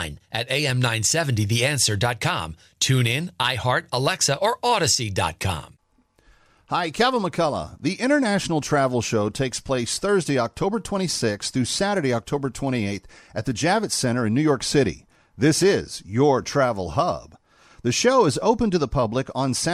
at am970theanswer.com. Tune in, iHeart, Alexa, or Audacy.com. Hi, Kevin McCullough. The International Travel Show takes place Thursday, October 26th through Saturday, October 28th at the Javits Center in New York City. This is your travel hub. The show is open to the public on